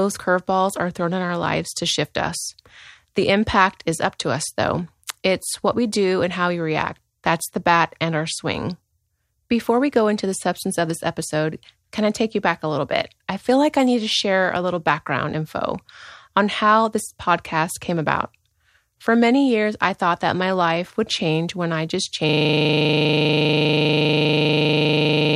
those curveballs are thrown in our lives to shift us. The impact is up to us, though. It's what we do and how we react. That's the bat and our swing. Before we go into the substance of this episode, can I take you back a little bit? I feel like I need to share a little background info on how this podcast came about. For many years, I thought that my life would change when I just changed